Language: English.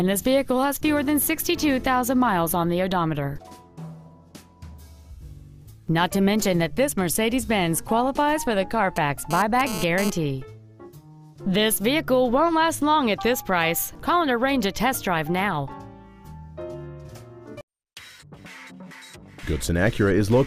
this vehicle has fewer than 62,000 miles on the odometer. Not to mention that this Mercedes-Benz qualifies for the Carfax buyback guarantee. This vehicle won't last long at this price. Call and arrange a test drive now. Goodson Acura is